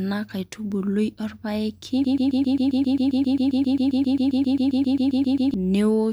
enakaitubului orpaeki neoshi